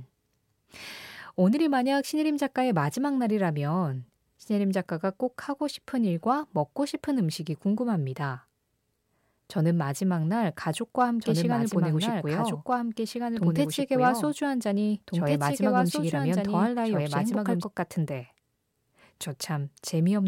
오늘이 만약 신혜림 작가의 마지막 날이라면 신혜림 작가가 꼭 하고 싶은 일과 먹고 싶은 음식이 궁금합니다. 저는 마지막 날 가족과 함께 시간을 보내고 싶고요. 동태찌개와 소주 한 잔이 저의 마지막 음식이라면 더할 나위 없이 행복할 것 같은데. 저 참 재미없는